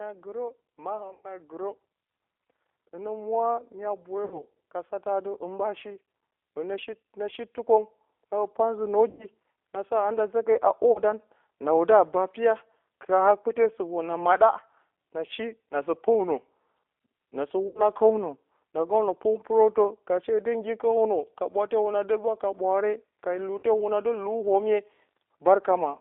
ma həmne a gɨrə hɨnə mura mya boyə ka sa ta dɨ hɨn ɓa shi hɨnə shi nashi tukwon aɓə pa nzɨ-noogi na saa a nda zə ke hwodan na wudə a bə a piya ka a kpite sɨpo na maɗa na shi na sɨ pəwnə na sɨ wu na kəwnə na gəwnə pomporətə ka she dɨ nggikarəwnə ka ɓwate hwuna dɨ ɓwa ka ɓwaare ka lute hwuna dɨ lu ome barka ma